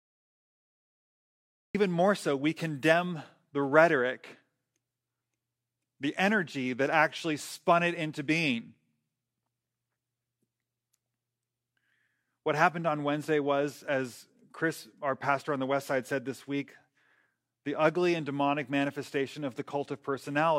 even more so, we condemn the rhetoric, the energy that actually spun it into being. What happened on Wednesday was, as Chris, our pastor on the West Side, said this week, the ugly and demonic manifestation of the cult of personality.